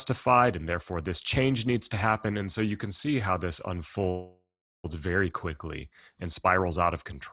justified and therefore this change needs to happen. And so you can see how this unfolds very quickly and spirals out of